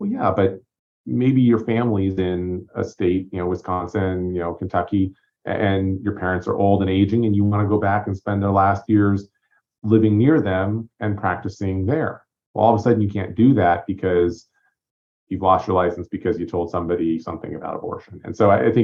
Well, yeah, but maybe your family's in a state, you know, Wisconsin, you know, Kentucky and your parents are old and aging and you want to go back and spend their last years living near them and practicing there well all of a sudden you can't do that because you've lost your license because you told somebody something about abortion and so i, I think